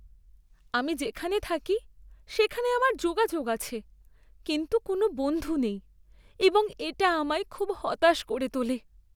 আমি যেখানে থাকি সেখানে আমার যোগাযোগ আছে কিন্তু কোনও বন্ধু নেই এবং এটা আমায় খুব হতাশ করে তোলে।